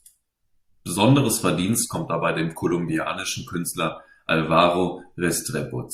Besonderes Verdienst kommt dabei dem kolumbianischen Künstler Alvaro Restrepo